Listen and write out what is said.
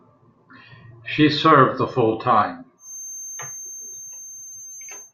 She served the full time.